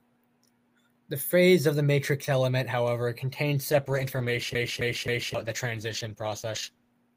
The phase of this matrix element, however, contains separate information about the transition process.